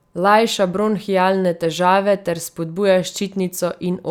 Lajša bronhialne težave ter spodbuja ščitnico in